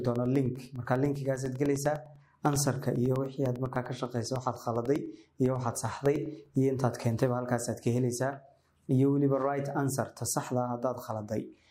doono link markaa linkigaasaad gelaysaa ansarka iyo wixii aad markaa ka shaqaysa waxaad khaladay iyo waxaad saxday iyo intaad keentayba halkaasaad ka helaysaa iyo weliba right answer ta saxda ah hadaad khaladay